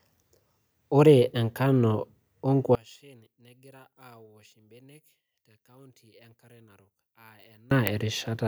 Ore enkano o nkuashen negira aawosh mbenek te kaunti enkare Narok aa ena erishata